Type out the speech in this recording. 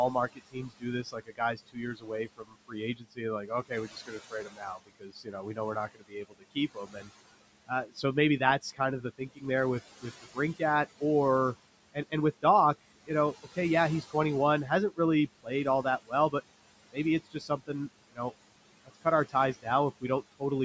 market teams do this. Like a guy's two years away from free agency, like okay, we're just going to trade him now because you know we know we're not going to be able to keep him. And uh, so maybe that's kind of the thinking there with with DeBrincat or and and with Dach. You know, okay, yeah, he's 21, hasn't really played all that well, but maybe it's just something. You know, let's cut our ties now if we don't totally